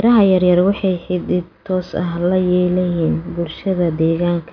Beeraha yaryar waxay xidhiidh toos ah la leeyihiin bulshada deegaanka.